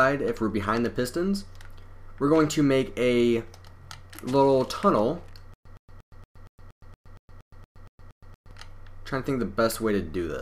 side, if we're behind the pistons, we're going to make a little tunnel trying to think the best way to do